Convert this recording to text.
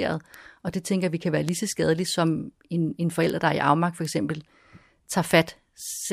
og det tænker vi kan være lige så skadeligt som en, en forælder, der i afmagt for eksempel tager fat selvom